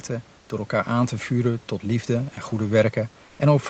letten, door elkaar aan te vuren tot liefde en goede werken. En ook vooral ook